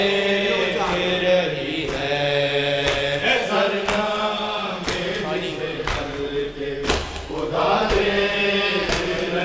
ہے